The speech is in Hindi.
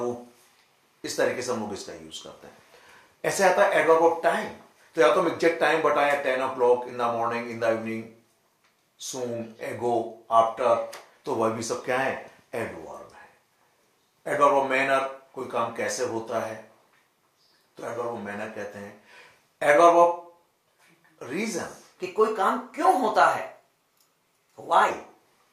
रूप इस तरीके से हम लोग इसका यूज करते हैं ऐसे आता है एडवर्ब ऑफ टाइम तो या तो हम एग्जैक्ट टाइम बताएं ten o'clock in the morning in the evening soon ago after तो वह भी सब क्या है एडवर्ब है एडवर्ब ऑफ मैनर कोई काम कैसे होता है तो एडवर्ब ऑफ मैनर कहते हैं एडवर्ब ऑफ रीजन कि कोई काम क्यों होता है वाई